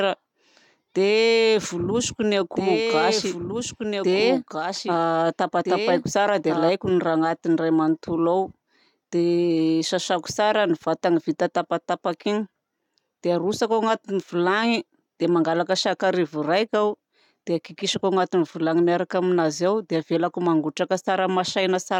Dia volosoko ny akoho gasy dia tapatapahiko tsara dia alaiko ny raha anatiny iray manontolo ao dia sasàko tsara ny vatany vita tapatapaka igny dia arotsako anatiny vilany. Dia mangalaka sakarivo raika aho dia kikisako anatiny vilany miaraka amin'azy aho dia avelako mangotraka tsara. Masahina tsara